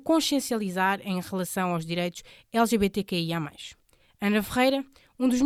consciencializar em relação aos direitos LGBTQIA. Ana Ferreira, um dos